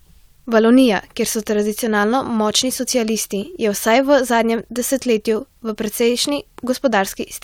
Valonija, kjer so tradicionalno močni socialisti, je vsaj v zadnjem desetletju v precejšnji gospodarski